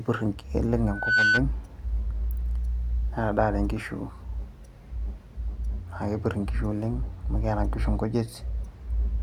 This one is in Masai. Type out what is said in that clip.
keleng' enkop naleng' netadaate nkishu naa kepirr nkishu oleng' amu keeta nkishu nkujit